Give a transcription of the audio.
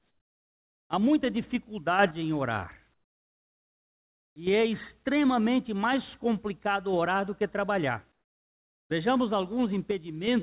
Há muita dificuldade em orar. E é extremamente mais complicado orar do que trabalhar. Vejamos alguns impedimentos